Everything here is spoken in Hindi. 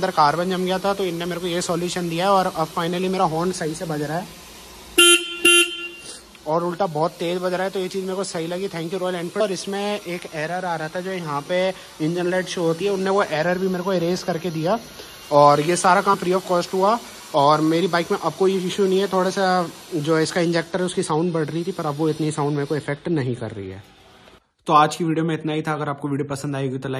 अंदर कार्बन जम गया था तो इनने मेरे को ये सोल्यूशन दिया और अब फाइनली मेरा हॉर्न सही से बज रहा है और उल्टा बहुत तेज़ बज रहा है तो ये चीज़ मेरे को सही लगी थैंक यू रॉयल एनफील्ड और इसमें एक एरर आ रहा था जो यहाँ पे इंजन लाइट शो होती है उनने वो एरर भी मेरे को इरेज करके दिया और ये सारा काम फ्री ऑफ कॉस्ट हुआ और मेरी बाइक में अब कोई इशू नहीं है थोड़ा सा जो इसका इंजेक्टर है उसकी साउंड बढ़ रही थी पर अब वो इतनी साउंड मेरे को इफेक्ट नहीं कर रही है तो आज की वीडियो में इतना ही था अगर आपको वीडियो पसंद आएगी तो लाइक